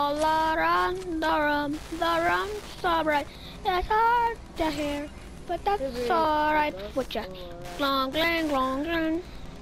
around the room, the room's Alright, It's hard to hear, but that's alright. What ya? Glong, glang, glong, glang.